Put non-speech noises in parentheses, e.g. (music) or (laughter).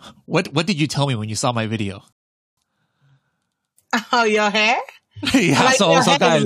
what, what did you tell me when you saw my video? (laughs) Oh, your hair? (laughs) yeah, like so, so guys.